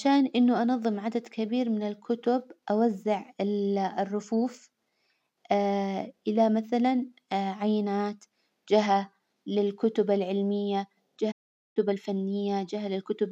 عشان إنه أنظم عدد كبير من الكتب، أوزع ال- الرفوف إلى مثلا عينات، جهة للكتب العلمية، جهة للكتب الفنية، جهة للكتب